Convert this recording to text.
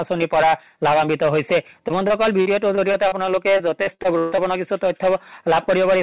আঁচনিৰ পৰা লাভান্বিত হৈছে তো বন্ধুসকল ভিডিঅ'টোৰ জৰিয়তে আপোনালোকে যথেষ্ট গুৰুত্বপূৰ্ণ কিছু তথ্য লাভ কৰিব পাৰিছে